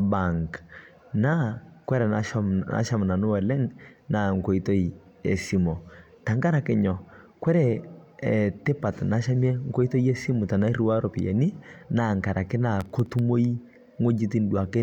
bank naa kore nasham, lasham nanuu oleng' naa nkoitei esimo tankarakee nyo kore tipat nashamie nkoitei esimuu tanairiwaa ropiyani naa ngarake kotumoi ng'ojitin duake